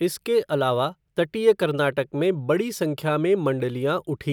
इसके अलावा, तटीय कर्नाटक में बड़ी संख्या में मंडलियाँ उठीं।